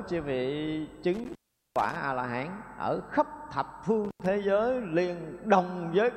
chư vị chứng a la hán ở khắp thập phương thế giới liền đồng với